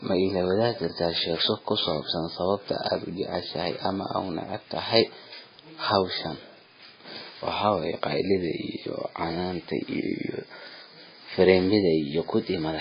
waye qeylida iyo cananta iyo firimida iyo kudii madax